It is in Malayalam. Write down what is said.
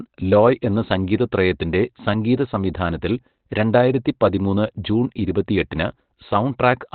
ലോയ് എന്ന സംഗീത ത്രയത്തിന്റെ സംഗീത സംവിധാനത്തിൽ രണ്ടായിരത്തി പതിമൂന്ന് ജൂൺ ഇരുപത്തിയെട്ടിന് സൗണ്ട്ട്രാക്ക്